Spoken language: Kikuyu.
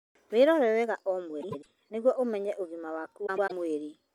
Wĩrore wega o mweri nĩguo ũmenye ũgima waku wa mwĩrĩ.